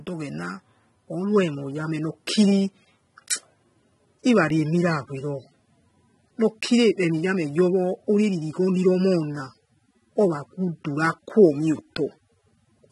owerenio yame lokiri iwa a mira khuero lokiri ekpemi khueoro lokiri ekpemi yame yowo yelagwo lima mola orghu dura kuome oto